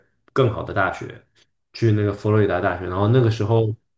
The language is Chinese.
更好的大学，去那个佛罗里达大学。然后那个时候，